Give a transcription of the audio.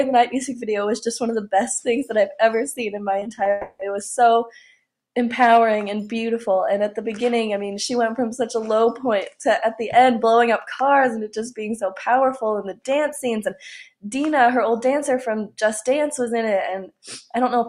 the Night music video was just one of the best things that I've ever seen in my entire It was so empowering and beautiful. And at the beginning, I mean, she went from such a low point to at the end blowing up cars and it just being so powerful and the dance scenes and Dina, her old dancer from Just Dance was in it and I don't know if